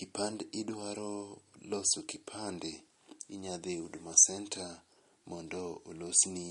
kipande, idwaro loso kipande inya dhi huduma centre mondo olosni